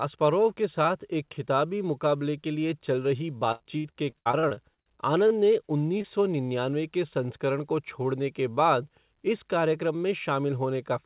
Kasparov के साथ एक खिताबी मुकाबले के लिए चल रही बातचीत के कारण आनंद ने उन्नीस सौ निन्यान्वे के संस्करण को छोड़ने के बाद इस कार्यक्रम में शामिल होने का